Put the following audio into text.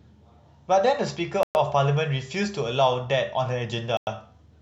but then the speaker of parliament refused to allow that on the agenda